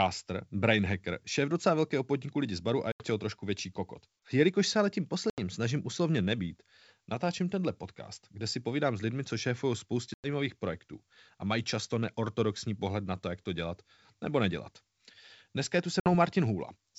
podcaster, hacker, šéf docela velkého podniku lidi z baru a o trošku větší kokot. Jelikož se ale tím posledním snažím uslovně nebýt, natáčím tenhle podcast, kde si povídám s lidmi, co šéfují spoustě zajímavých projektů a mají často neortodoxní pohled na to, jak to dělat nebo nedělat. Dneska je tu se mnou Martin Hůla,